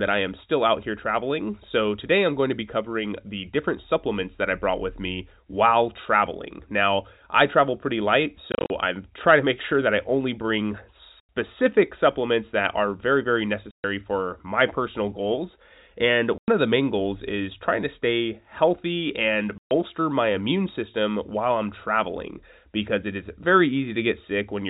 that I am still out here traveling. So, today I'm going to be covering the different supplements that I brought with me while traveling. Now, I travel pretty light, so I'm trying to make sure that I only bring specific supplements that are very, very necessary for my personal goals and one of the main goals is trying to stay healthy and bolster my immune system while I'm traveling because it is very easy to get sick when